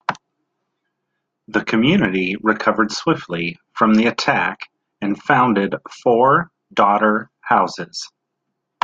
The community recovered swiftly from the attack and founded four daughter houses.